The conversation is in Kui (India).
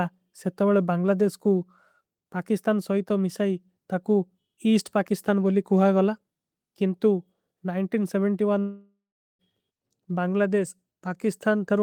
ଚେତଵଲେ ବାଂଗଲା ଦେଶ କୁ। ପାକିସ୍ତାନ ସୋଈତୋ ମିଶାଈ ତକୁ ଇସ୍ଟ ପାକିସ୍ତାନ ବୋଲୀ କୁ। ହୈ ଵଲା କିନ୍ତୁ ନ ବାଂଗଲା ଦେଶ ପାକିସ୍ତାନ ଥରୂ।